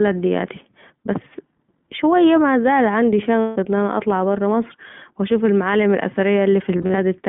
البلد دياتي ، بس شوية مازلل عندي شغف اطلع بره مصر و اشوف المعالم الاثريه الي فيها...زي